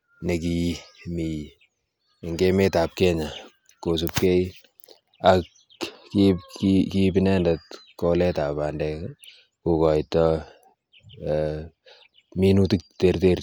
nekimi eng emetab kenya kosubkei ak kiib kiib inendet koletab bandek kokoito minutik cheterterchin